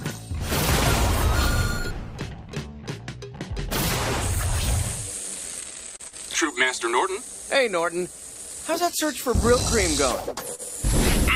Troop Master Norton? Hey, Norton. How's that search for Brill Cream going?